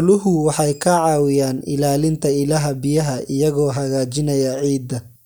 Xooluhu waxay ka caawiyaan ilaalinta ilaha biyaha iyagoo hagaajinaya ciidda.